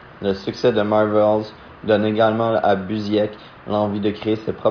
Le succès de Marvels donne également à Busiek l'envie de créer ses propres